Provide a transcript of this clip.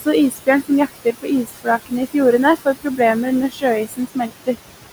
Også isbjørn som jakter på isflakene i fjordene får problemer når sjøisen smelter.